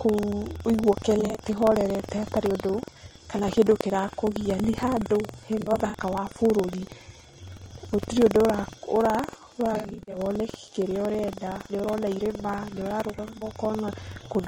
kũu woigue ũkenete ũhoretete hatarĩ ũndũ kana kĩndũ kĩrakũgia, nĩ handũ he na ũthaka wa bũrũri, gũtĩrĩ ũndũ ũra ũra ũragiria wone kĩrĩa ũrenda, nĩ ũrona irĩma nĩ ũrarũgama ũkona kũndũ